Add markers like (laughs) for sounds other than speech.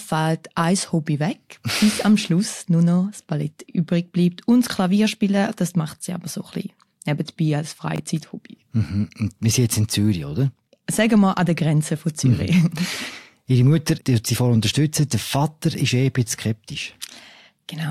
fällt ein Hobby weg, (laughs) bis am Schluss nur noch das Ballett übrig bleibt. Und das Klavierspielen, das macht sie aber so ein bisschen nebenbei als Freizeithobby. Mhm. Und wir sind jetzt in Zürich, oder? sagen wir, an der Grenze von Zürich. Mhm. Ihre Mutter wird sie voll unterstützen, der Vater ist eh ein bisschen skeptisch. Genau,